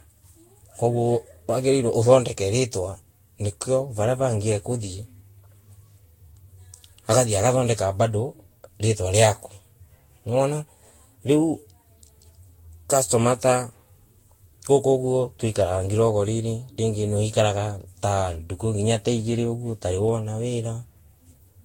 koguo wagitirwe uthondeke ritwa nikio varia vangiraikuthie akathoie akathondeka bado ritwa naku. Nwona. Riu customer ta guku uguo twikaraga ngirororini. Ringi niwikaraga ta thiku ta igiiri uguo utaimwonu wira.